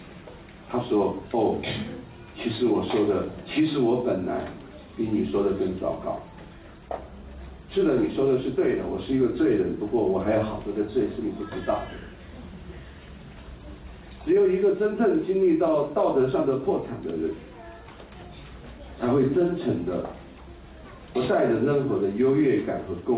他说：“哦，其实我说的，其实我本来比你说的更糟糕。是的，你说的是对的，我是一个罪人，不过我还有好多的罪是你不知道的。”没有一个真正经历到道德上的破产的人，才会真诚的、不带着任何的优越感和功